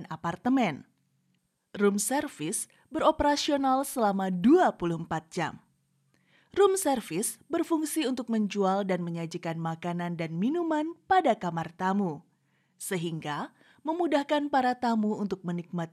apartemen room service beroperasional selama 24 jam. Room service berfungsi untuk menjual dan menyajikan makanan dan minuman pada kamar tamu, sehingga memudahkan para tamu untuk menikmati